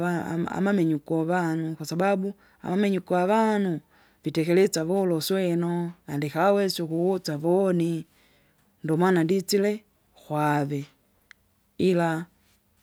ava ama- amamenyu kuvanu kwasababu amamenyu kwavanu vitekeretsa volosweno nandikawesa ukugusa voni, ndomana nditsire kwave. Ila